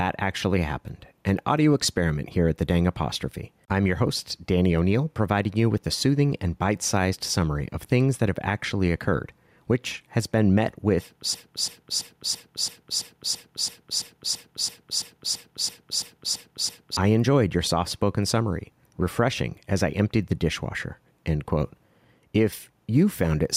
That Actually Happened, an audio experiment here at the Dang Apostrophe. I'm your host, Danny O'Neil, providing you with a soothing and bite sized summary of things that have actually occurred, which has been met with somewhat I enjoyed your soft spoken summary, refreshing as I emptied the dishwasher. End quote. If you found it